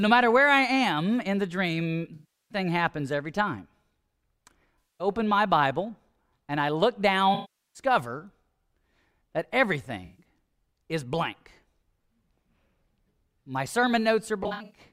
no matter where I am in the dream, thing happens every time. open my Bible and I look down discover that everything is blank. My sermon notes are blank,